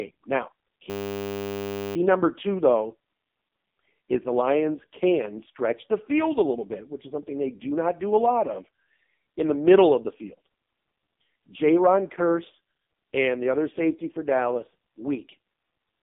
game. Now, key number two, though, is the Lions can stretch the field a little bit, which is something they do not do a lot of in the middle of the field. Jayron Kearse and the other safety for Dallas, weak.